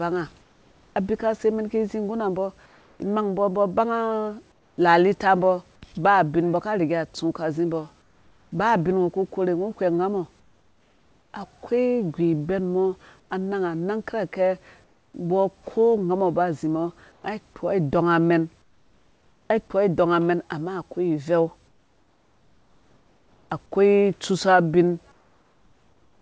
ivanga abikasei umɛn ki izi ngguna umbɔ imangumbɔ umbɔ abanga alalitambɔ baa bin umbɔ kariya atsu kazimbɔ baa bin ungo ku ikore ungo whwɛng ungamɔ akoi igu ibɛn mɔ ananga anang kirakɛ umbɔ ko ungamɔ ba azi mɔ unga ikpoa idɔng amɛn aikpoa idɔngamɛn ama akoi ivɛu akoi itsusa abin